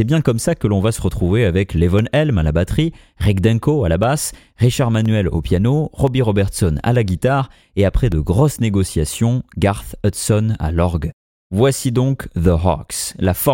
bien comme ça que l'on va se retrouver avec Levon Helm à la batterie, Rick Denko à la basse, Richard Manuel au piano, Robbie Robertson à la guitare et après de grosses négociations, Garth Hudson à l'orgue. Voici donc The Hawks, la